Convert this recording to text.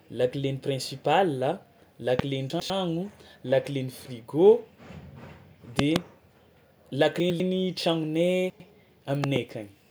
lakilen'ny principal, lakilen'ny tragno, lakilen'ny frigo de lakilen'ny tragnonay aminay akagny.